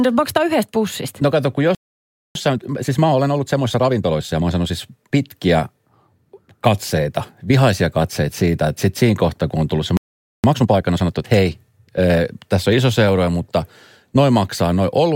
ne maksaa yhdestä pussista? No kato, kun jossain, siis mä olen ollut semmoisissa ravintoloissa ja mä oon sanonut siis pitkiä katseita, vihaisia katseita siitä, että sitten siinä kohtaa, kun on tullut se maksun paikka, niin on sanottu, että hei, ee, tässä on iso seura, mutta noin maksaa noin oluet